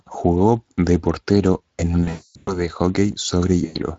jugó de portero en un equipo de hockey sobre hielo.